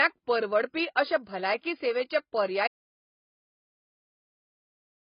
परवडपी अशे भलायकी सेवेचे पर्यायच